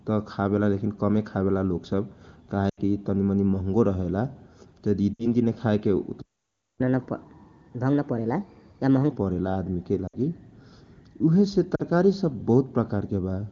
त खावेला कमे खावेला लोगसब काहेकी यि तनिमनी महगो रहेला । दिन दिने खाएके उतना भङ भङ नपरेला या महङग आदमी के लागि उहे से तरकारी सबहुत प्रकारके बा